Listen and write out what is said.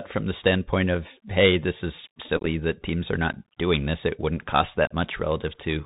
from the standpoint of, hey, this is silly that teams are not doing this. It wouldn't cost that much relative to